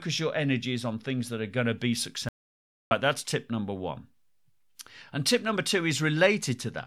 your energies on things that are going to be successful. Right, that's tip number one. And tip number two is related to that